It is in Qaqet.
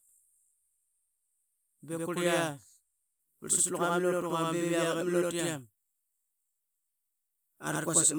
Be quri yia parlsat luqa ma lotu qa be vick ip mlotiam a quasik